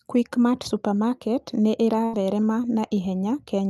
Quickmart Supermarket nĩ ĩratherema na ihenya Kenya